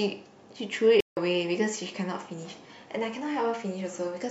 she she throw it away because she cannot finish and I cannot help her finish also because